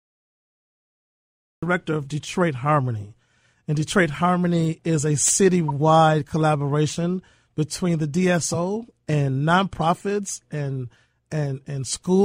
director of Detroit Harmony, and Detroit Harmony is a citywide collaboration between the DSO and nonprofits and and and